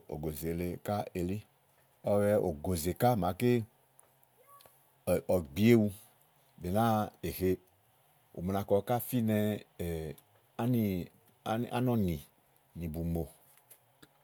ògòzè èle ká elí ɔwɛ ògòzè ká màaké ɔwɔ gbiéwu dò nàáa èhe ù mla kɔ ɔwɔ ká fínɛ ánɔ̀nì nì bùmò